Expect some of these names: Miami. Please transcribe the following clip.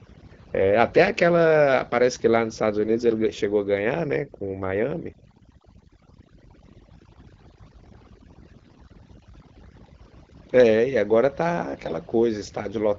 é, até aquela. Parece que lá nos Estados Unidos ele ga- chegou a ganhar, né? Com o Miami. É, e agora tá aquela coisa, estádio